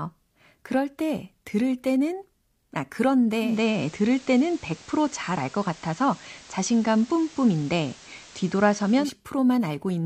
그럴 때, 들을 때는, 아, 그런데 들을 때는 100%잘 알 것 같아서 자신감 뿜뿜인데 뒤돌아서면 50%만 알고